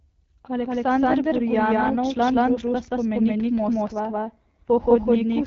Aleksander Gurjanov, član društva Spomenik, Moskva: 'Po hodniku